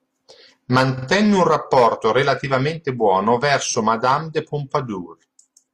Mantenne un rapporto relativamente buono verso Madame de Pompadour.